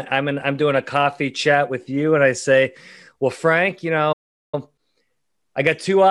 a, I'm an, I'm doing a coffee chat with you, and I say, well, Frank, you know, I got two